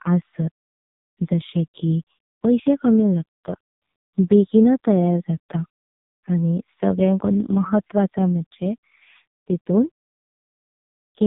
अस्तात। जशे की पैसे कमी लागतात बेगिणा तयार जातां। आणि सगळ्यांकुन महत्वाचं म्हंजे तेतुंन।